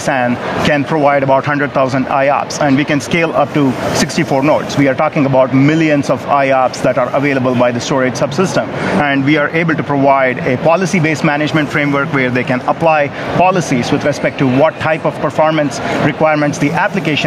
vSAN can provide about 100,000 IOPS, and we can scale up to 64 nodes. We are talking about millions of IOPS that are available by the storage subsystem, and we are able able to provide a policy-based management framework where they can apply policies with respect to what type of performance requirements the application